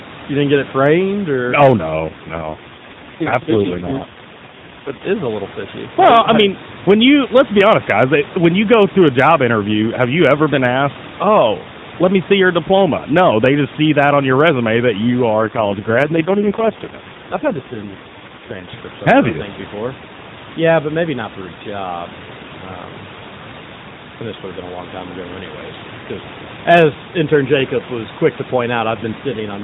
You didn't get it framed or? Oh no, no, Seems absolutely fishy, not. That is a little fishy. Well, I mean, when you let's be honest, guys, when you go through a job interview, have you ever been asked, "Oh, let me see your diploma"? No, they just see that on your resume that you are a college grad, and they don't even question it. I've had to send transcripts. Over, have you? I think before. Yeah, but maybe not for a job. Um, and this would have been a long time ago, anyways. Because as intern Jacob was quick to point out, I've been sitting on